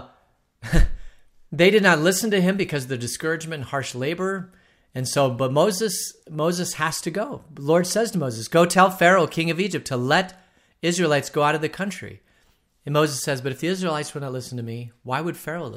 they did not listen to him because of the discouragement and harsh labor and so, but Moses, Moses has to go. The Lord says to Moses, Go tell Pharaoh, king of Egypt, to let Israelites go out of the country. And Moses says, But if the Israelites would not listen to me, why would Pharaoh